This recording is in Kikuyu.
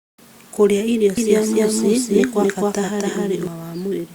Kũrĩa irio cia mũciĩ nĩ kwa bata harĩ ũgima wa mwĩrĩ.